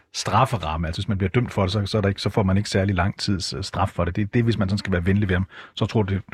strafferamme. Altså hvis man bliver dømt for det, så, så, er der ikke, så får man ikke særlig lang tids øh, straf for det. Det er det, hvis man sådan skal være venlig ved ham. Så tror du,